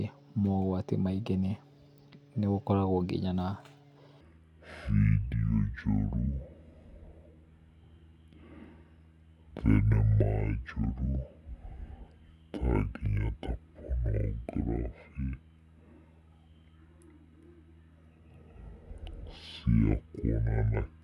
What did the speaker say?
mogwati maingĩ nĩ gũkoragwo video njũru thenema njũru ta nginya ta pornography cia kuonana